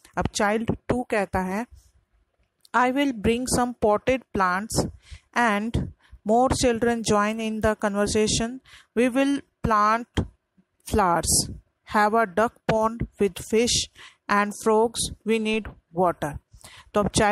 अब child two कहता है I will bring some potted plants and more children join in the conversation we will plant flowers have a duck pond with fish and frogs we need water तो अब child